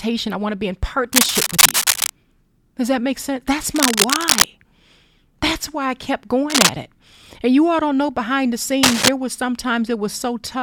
I want to be in partnership with you. Does that make sense? That's my why. That's why I kept going at it. And you all don't know behind the scenes, there was sometimes it was so tough.